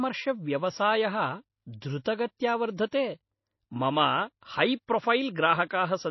परामर्शव्यवसायः द्रुतगत्या वर्धते, मम हैप्रोफ़ैल् ग्राहकाः